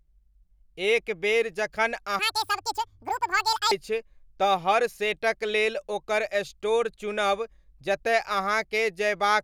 एक बेरि जखन अहांकेँ सब किछु ग्रुप भऽ गेल अछि तँ हर सेटक लेल ओकर स्टोर चुनब जतय अहाँकेँ जयबाक